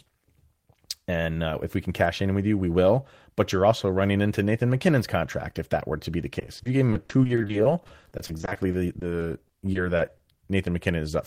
and uh, if we can cash in with you, we will. But you're also running into Nathan MacKinnon's contract if that were to be the case. If you gave him a two year deal, that's exactly the, the year that Nathan MacKinnon is up